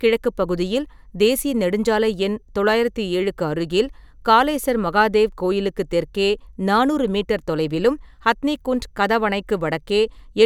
கிழக்குப் பகுதியில் தேசிய நெடுஞ்சாலை எண் தொள்ளாயிரத்து ஏழுக்கு அருகில், காலேசர் மகாதேவ் கோயிலுக்கு தெற்கே நானூறு மீட்டர் தொலைவிலும், ஹத்னி குண்ட் கதவணைக்கு வடக்கே